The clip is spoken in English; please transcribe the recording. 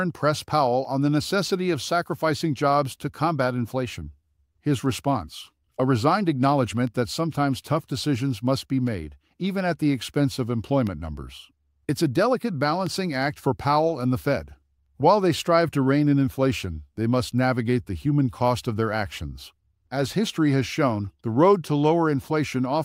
pressed Powell on the necessity of sacrificing jobs to combat inflation. His response a resigned acknowledgement that sometimes tough decisions must be made, even at the expense of employment numbers. It's a delicate balancing act for Powell and the Fed. While they strive to rein in inflation, they must navigate the human cost of their actions, as history has shown, the road to lower inflation often